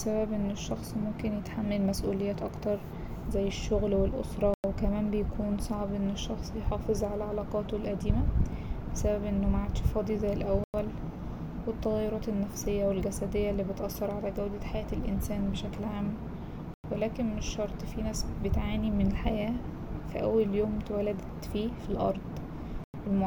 بسبب إن الشخص ممكن يتحمل مسئوليات أكتر زي الشغل والأسرة وكمان بيكون صعب إن الشخص يحافظ على علاقاته القديمة بسبب إنه معدش فاضي زي الأول والتغيرات النفسية والجسدية اللي بتأثرعلى جودة حياة الإنسان بشكل عام، ولكن مش شرط في ناس بتعاني من الحياة في أول يوم اتولدت فيه في الأرض المعاناة